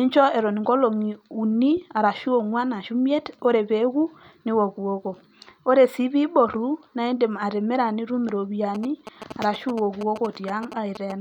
ninjo eton inkolong' i uni arashu ong'uan ashu imiet ore pee eku niokioko. ore sii pee eiboru naa indim atimira nitum iropiyiani arashu iokiok tiang' aitaa